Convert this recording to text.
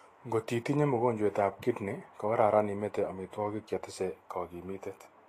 Ngotitinye mogonjwet ap kidney kokararan imete amitwagik chetese kakimitet